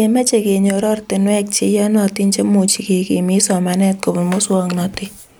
Kemeche kenyor ortinwek che iyonotin chekemuchi kekimite somanet kobun musoknotet